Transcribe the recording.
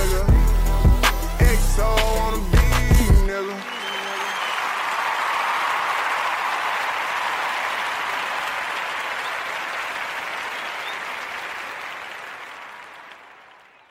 nigga. XO on the beat, nigga.